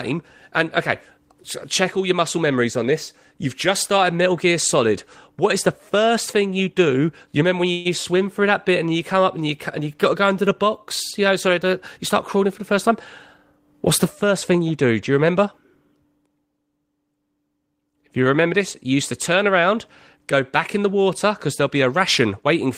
game, and okay, check all your muscle memories on this. You've just started Metal Gear Solid. What is the first thing you do? You remember when you swim through that bit and you come up and you and you got to go under the box, you know, sorry, the, you start crawling for the first time. What's the first thing you do? Do you remember? If you remember this, you used to turn around, go back in the water because there'll be a ration waiting for